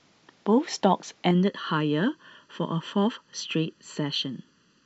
both stocks ended higher for A fourth straight session